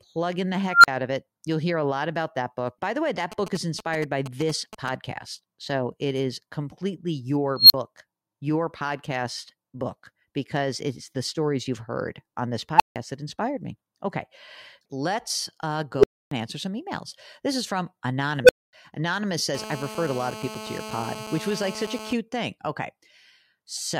plugging the out of it. You'll hear a lot about that book. By the way, that book is inspired by this podcast. So it is completely your book, your podcast book because it's the stories you've heard on this podcast that inspired me. Okay, let's uh, go and answer some emails. This is from Anonymous. Anonymous says, I've referred a lot of people to your pod, which was like such a cute thing. Okay, so